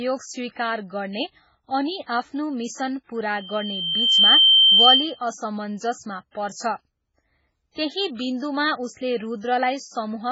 स्वीकार गर्ने अनि आफ्नो मिसन पुरा गर्ने बिचमा वली असमञ्जसमा पर्छ, त्यही बिन्दुमा उसले रुद्रलाई समूहको